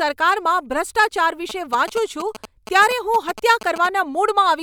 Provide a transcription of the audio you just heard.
સરકારમાં ભ્રષ્ટાચાર વિશે વાંચું છું ત્યારે હું હત્યા કરવાના મૂડમાં આવી